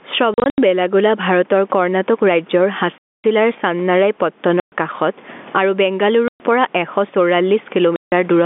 শ্ৰৱণবেলাগোলা ভাৰতৰ কৰ্ণাটক ৰাজ্যৰ হাছান জিলাৰ চান্নাৰায়পট্টণৰ কাষত আৰু বেংগালুৰুৰ পৰা এশ চৌৰাল্লিছ কিলোমিটাৰ